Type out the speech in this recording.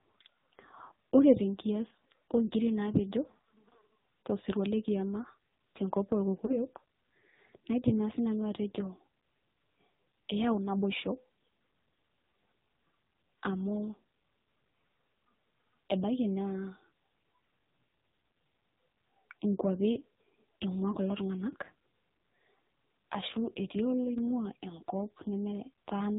Ore tenkias onkiri napejo, tosirua lekiama tenkop orkokoyo, naidim naa sinanu atejo, eau naboisho. Amu, ebaiki naa inkwapi ing'ua kulo tung'anak, ashu etii oloing'ua enkop nemetaana,